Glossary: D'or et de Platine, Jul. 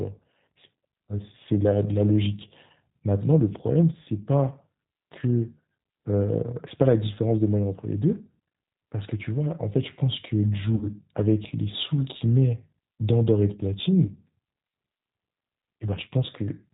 vois. C'est euh, c'est la, la logique. Maintenant, le problème, c'est pas que. euh, c'est pas la différence de moyens entre les deux. Parce que tu vois, en fait, je pense que Jul, avec les sous qu'il met dans Doré de Platine, eh ben, je pense que